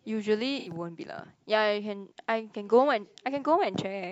usually it won't be lah ya you can I can go home I can go home and check